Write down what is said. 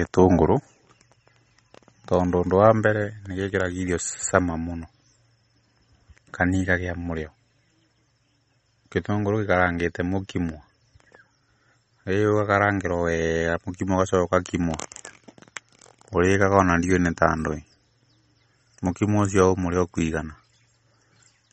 gĩtũngũrũ , tondũ ũndũ wa mbere nĩgĩkĩraga irio cama mũno kana ikagĩa mũrĩo. Gĩtũngũrũ gĩkarangĩte mũkimo ĩũgakarangĩrwo wega mũkimo ũgacoka ũgakimwo ũrĩĩraga ona ndiũwĩ nĩ ta ndwĩ. Mũkimo ũcio wĩ mũrĩo kũigana,